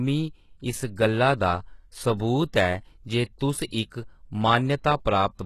इस गल्लै दा सबूत ऐ जे तुस इक मान्यता प्राप्त